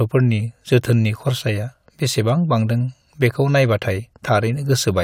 गथ'फोरनि जोथोननि खर्साया बेसेबां बांदों बेखौ नायबाथाय थारैनो गोसो